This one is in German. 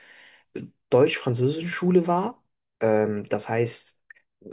deutsch-französische Schule war. Ähm, das heißt,